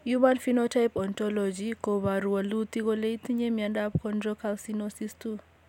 Human Phenotype Ontology koporu wolutik kole itinye Miondap Chondrocalcinosis 2.